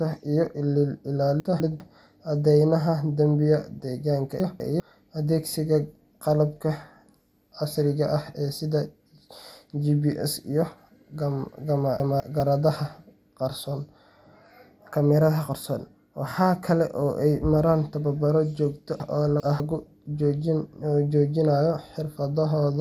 adeegsiga qalabka casriga, waaxaa kale aay maraan tababar joogta ah